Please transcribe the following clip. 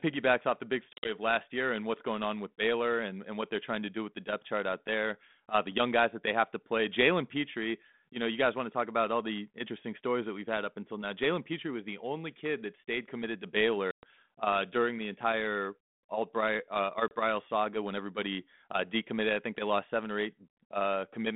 piggybacks off the big story of last year and what's going on with Baylor and, and what they're trying to do with the depth chart out there. Uh, the young guys that they have to play. Jalen Pitre, you know, you guys want to talk about all the interesting stories that we've had up until now. Jalen Pitre was the only kid that stayed committed to Baylor uh, during the entire Alt Bri- uh, Art Briles saga when everybody uh, decommitted. I think they lost seven or eight uh, commitments